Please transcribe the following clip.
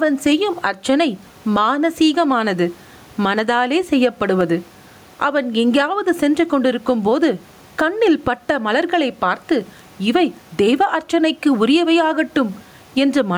அவன் செய்யும் அர்ச்சனை மானசீகமானது மனதாலே செய்யப்படுவது அவன் எங்கேயாவது சென்று கொண்டிருக்கும் போது கண்ணில் பட்ட மலர்களை பார்த்து இவை தெய்வ அர்ச்சனைக்கு உரியவையாகட்டும் என்று